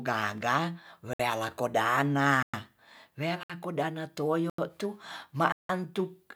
semuruor pe'en ne'en tu gagawelako dana werako dana toyo tu mantuk